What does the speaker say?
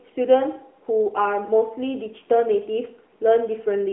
students who are mostly digital natives learn differently